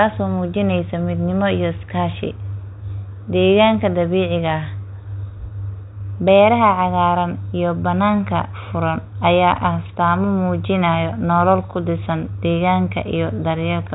taas oo mujinaysa midnimo iyo iskashi, deqanka dabiciga ah, beraha caqaran iyo banaka furan, aya ah astamo mujinayo nolol kudisan degan iyo daryelka